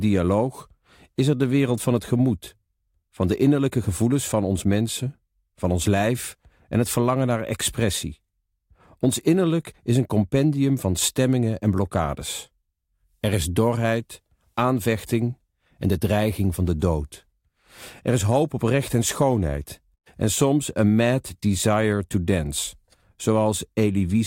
dialoog is er de wereld van het gemoed, van de innerlijke gevoelens van ons mensen, van ons lijf en het verlangen naar expressie. Ons innerlijk is een compendium van stemmingen en blokkades. Er is dorheid, aanvechting en de dreiging van de dood. Er is hoop op recht en schoonheid en soms een mad desire to dance, zoals Elie Wiesel